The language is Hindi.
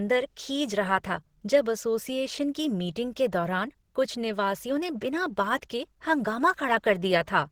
अंदर खीज रहा था जब असोसिएशन की मीटिंग के दौरान कुछ निवासियों ने बिना बात के हंगामा खड़ा कर दिया था।